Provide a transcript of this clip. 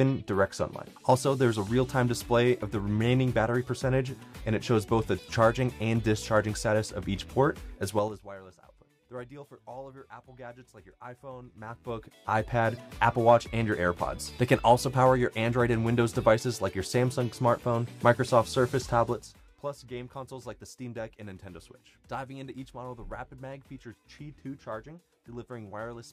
even direct sunlight. Also, there's a real-time display of the remaining battery percentage, and it shows both the charging and discharging status of each port, as well as wireless output. They're ideal for all of your Apple gadgets like your iPhone, MacBook, iPad, Apple Watch, and your AirPods. They can also power your Android and Windows devices like your Samsung smartphone, Microsoft Surface tablets, plus game consoles like the Steam Deck and Nintendo Switch. Diving into each model, the Rapid Mag features Qi 2 charging, delivering wireless